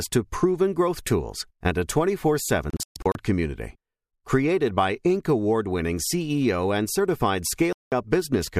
to proven growth tools, and a 24 7 support community. Created by Inc. award winning CEO and certified scaling up business